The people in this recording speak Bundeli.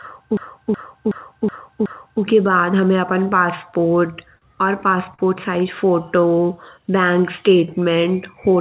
उके बाद हमें अपन पासपोर्ट और पासपोर्ट आकार फोटो, बैंक स्टेटमेंट,